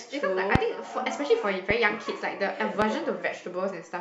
because like I think for especially for very young kids like the version of vegetables is stuff